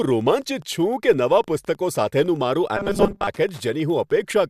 રોમાંચિત છું કે નવા પુસ્તકો સાથેનું મારું એમેઝોન પેકેજ, જેની હું અપેક્ષા